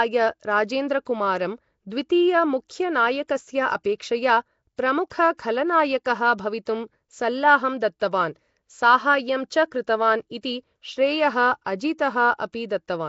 राजेन्द्रकुमारं द्वितीयमुख्यनायकस्य अपेक्षया प्रमुखखलनायकः भवितुं सल्लाहं दत्तवान्, साहाय्यं च कृतवान् इति श्रेयः अजीतः अपि दत्तवान्